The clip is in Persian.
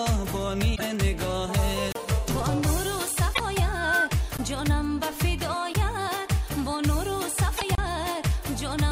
با نیم نگاهت با نور و صفایت جانم فدایت با نور و صفایت جانم